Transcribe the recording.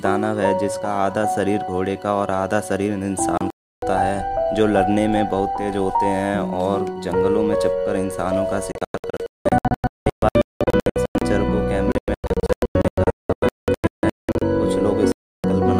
दानव है जिसका आधा शरीर घोड़े का और आधा शरीर इंसान का होता है जो लड़ने में बहुत तेज होते हैं और जंगलों में चपकर इंसानों का शिकार करते हैं कई बार लोगों ने सेंचर को कैमरे में कैप्चर करने का दावा भी किया है कुछ लोग कल्पना